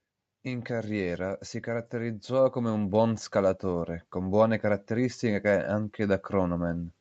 In carriera si caratterizzò come un buon scalatore, con buone caratteristiche anche da cronoman.